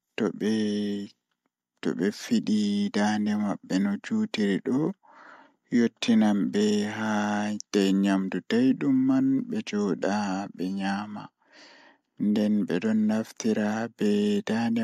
tawii ndon waɗi ngooru ngam haɓɓude ngelnaange e nder yeeso. Si tawii ngoodi waɗaa roƴɓe kanko e waɗde waɗitugol goonga, ko maa ngoodi ɓuri jooni walla waɗtu jogiraa goonga. Konngol fawru e ɗo doole jooɗa ko